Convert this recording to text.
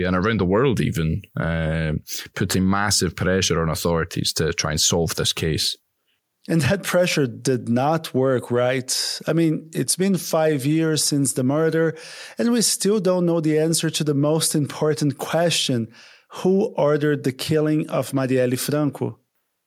and around the world, even, uh, putting massive pressure on authorities to try and solve this case. And that pressure did not work, right? I mean, it's been five years since the murder, and we still don't know the answer to the most important question who ordered the killing of Marielle Franco?